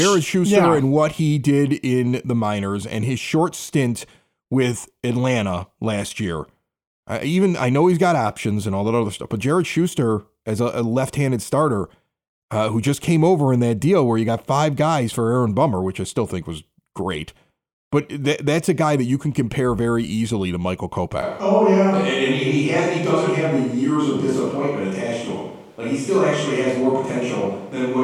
Jared Schuster yeah. and what he did in the minors and his short stint with Atlanta last year, I even I know he's got options and all that other stuff, but Jared Schuster as a, a left-handed starter uh, who just came over in that deal where you got five guys for Aaron Bummer, which I still think was great. But th- that's a guy that you can compare very easily to Michael Kopech. Oh yeah, and, and, and he has he doesn't have the years of disappointment attached to him. Like he still actually has more potential than what